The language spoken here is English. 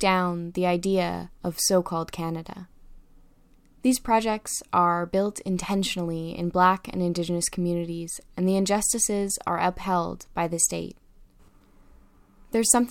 down the idea of so called Canada. These projects are built intentionally in Black and Indigenous communities, and the injustices are upheld by the state. There's Something